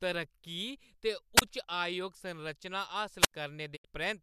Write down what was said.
तरक्की ते उच्च आयोग संरचना हासल करने परैंत्त,